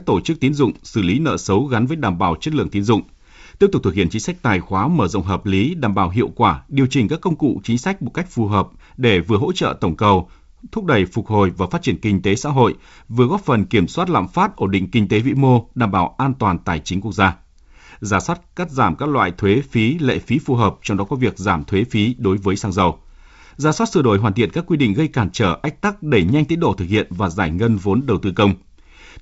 tổ chức tín dụng, xử lý nợ xấu gắn với đảm bảo chất lượng tín dụng, tiếp tục thực hiện chính sách tài khóa mở rộng hợp lý, đảm bảo hiệu quả, điều chỉnh các công cụ chính sách một cách phù hợp để vừa hỗ trợ tổng cầu, thúc đẩy phục hồi và phát triển kinh tế xã hội, vừa góp phần kiểm soát lạm phát, ổn định kinh tế vĩ mô, đảm bảo an toàn tài chính quốc gia giả soát cắt giảm các loại thuế phí lệ phí phù hợp, trong đó có việc giảm thuế phí đối với xăng dầu. Giả soát sửa đổi hoàn thiện các quy định gây cản trở, ách tắc đẩy nhanh tiến độ thực hiện và giải ngân vốn đầu tư công.